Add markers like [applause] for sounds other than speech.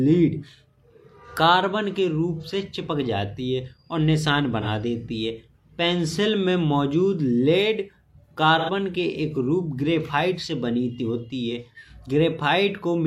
Lead [noise] carbon के रूप से चिपक जाती है। और निशान बना देती है पेंसिल में मौजूद लेड कार्बन के एक रूप ग्रेफाइट से बनी होत है। ग्रेफाइट को